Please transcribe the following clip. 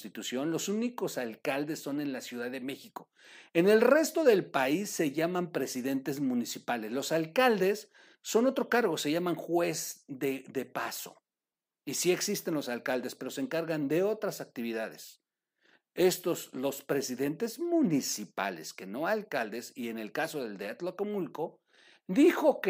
Constitución, los únicos alcaldes son en la Ciudad de México. En el resto del país se llaman presidentes municipales, los alcaldes son otro cargo, se llaman juez de, de paso. Y sí existen los alcaldes, pero se encargan de otras actividades estos, los presidentes municipales, que no alcaldes, y en el caso del de Atlacomulco, dijo que